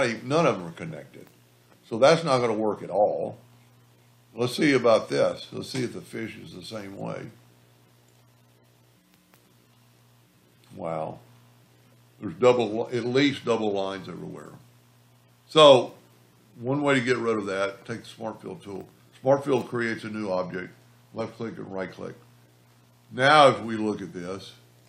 even, none of them are connected. So that's not going to work at all. Let's see about this. Let's see if the fish is the same way. Wow. There's double, at least double lines everywhere. So one way to get rid of that, take the Smart fill tool. Smart fill creates a new object, left click and right click. Now if we look at this,